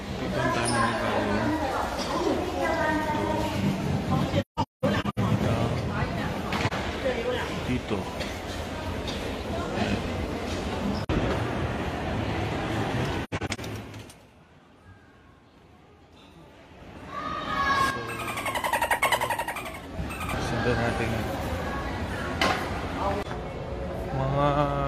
ang dito ang Sundan natin mga